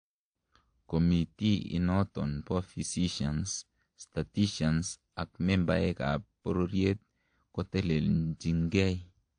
committee initon bo physicians, statisticians ak membaek ab bororyet koteleljingei